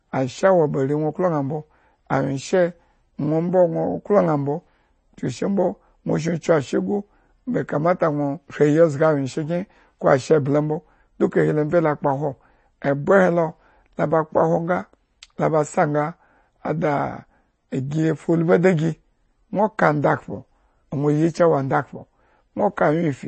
Ashe wo ba are nwo klo ña, anwyenshe mbo nwo oklo ña mbo chuku mbo nwo shen kyu ashe gu bekamata gno shri ayi ozga anwyenshenki ko ashe-eble mbo duka ohi mbo la kpahwo ebre he lo la ba kpahwo nga la ba sa nga ada a egi fulbi da gi nwo ka andakhpo, nwo yi cewa andakhpo, nwo ka anwyefifi